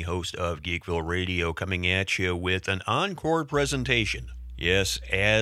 host of Geekville Radio, coming at you with an encore presentation. Yes, as